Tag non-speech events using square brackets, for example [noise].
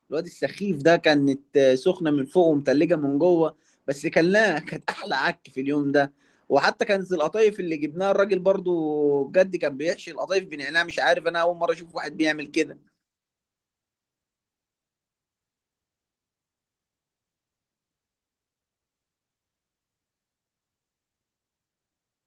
الواد السخيف ده كانت آه، سخنة من فوق ومتلجة من جوه بس كان لا [laughs] كانت احلى عك في اليوم ده وحتى كانت القطايف اللي جبناها الراجل برضو بجد كان بيحشي القطايف بنعناع مش عارف انا اول مرة اشوف واحد بيعمل كده